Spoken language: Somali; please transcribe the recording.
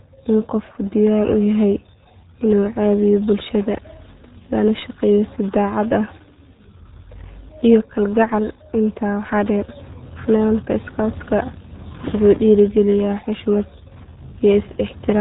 in qofku diyaar u yahay inuu caawiyo bulshada lana shaqeeyo si daacad ah iyo kalgacal intaa waxaa dheer funaanka scouts-ka wuxuu dhiirrigeliyaa xushmad iyo is ixtiraam